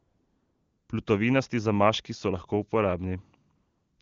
Plutovinasti zamaški so lahko uporabni.